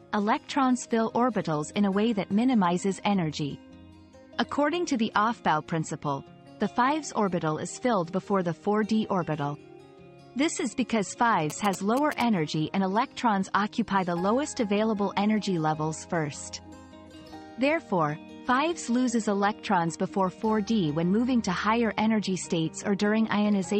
electrons fill orbitals in a way that minimizes energy. According to the Aufbau principle, the 5s orbital is filled before the 4d orbital. This is because 5s has lower energy and electrons occupy the lowest available energy levels first. Therefore, 5s loses electrons before 4d when moving to higher energy states or during ionization,